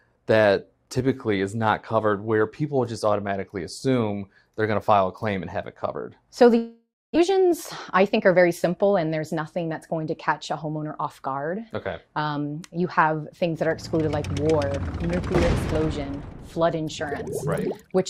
that typically is not covered where people just automatically assume they're going to file a claim and have it covered? So the exclusions, I think, are very simple, and there's nothing that's going to catch a homeowner off guard. Okay. Um, you have things that are excluded like war, nuclear explosion, flood insurance, right. which